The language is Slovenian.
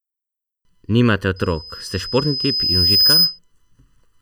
Nimate otrok, ste športni tip in užitkar?